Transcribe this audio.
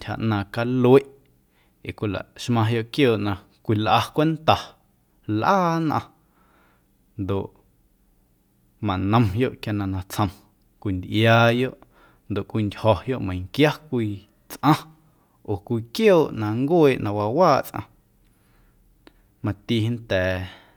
ꞌnaaⁿ calueꞌ ee cwilaxmaⁿyoꞌ quiooꞌ na cwilꞌa cwenta lꞌaa nnꞌaⁿ ndoꞌ manomyoꞌ quia na natsjom cwintꞌiaayoꞌ ndoꞌ cwintyjo̱yoꞌ meiⁿnquia cwii tsꞌaⁿ oo cwii quiooꞌ na nncueeꞌ na wawaaꞌ tsꞌaⁿ mati nnda̱a̱